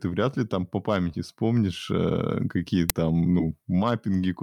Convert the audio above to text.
ты вряд ли там по памяти вспомнишь, э, какие там, ну, маппинги,